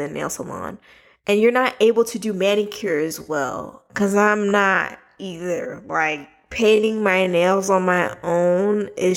the nail salon and you're not able to do manicure as well, because I'm not either. Like, painting my nails on my own, it's